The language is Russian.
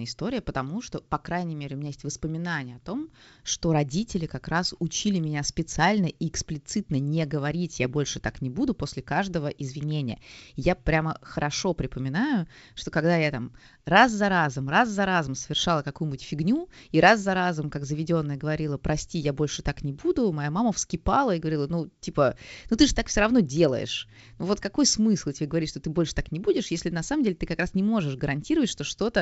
история, потому что, по крайней мере, у меня есть воспоминания о том, что родители как раз учили меня специально и эксплицитно не говорить «я больше так не буду» после каждого извинения. Я прямо хорошо припоминаю, что когда я там раз за разом, раз за разом совершала какую-нибудь фигню, и раз за разом, как заведенная говорила «прости, я больше так не буду», моя мама вскипала и говорила, ну, типа, ну ты же так все равно делаешь. Ну вот какой смысл тебе говорить, что ты больше так не будешь, если на самом деле ты как раз не можешь гарантировать, что что-то